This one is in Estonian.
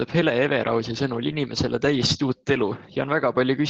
Hele Everausi sõnul inimesele täiesti uut elu ja on väga palju